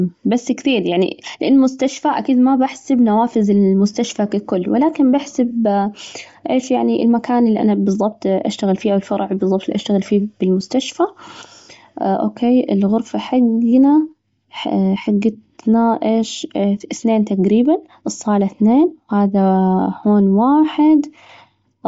بس كثير، يعني لأن مستشفى، أكيد ما بحسب نوافذ المستشفى ككل، ولكن بحسب إيش يعني، المكان اللي أنا بالظبط أشتغل فيه، بالفرع بالظبط اللي أشتغل فيه بالمستشفى أوكي؟ الغرفة حجنا ح حجتنا إيش؟ اثنان تجريباً، الصالة اثنين، وهذا هون واحد،